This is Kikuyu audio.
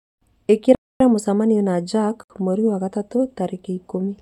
ĩkĩra mũcemanio na jack mweri wa gatatũ tarĩki ikũmi